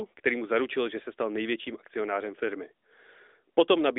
který mu zaručil, že se stal největším akcionářem firmy. Potom nabídl